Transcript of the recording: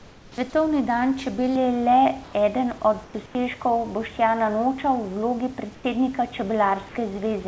Svetovni dan čebel je le eden od dosežkov Boštjana Noča v vlogi predsednika Čebelarske zveze.